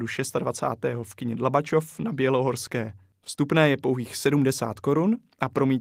26. v kině Dlabačov na Bělohorské. Vstupné je pouhých 70 korun a promítání